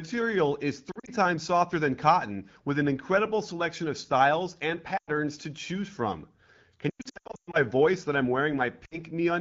material is three times softer than cotton, with an incredible selection of styles and patterns to choose from. Can you tell from my voice that I'm wearing my pink me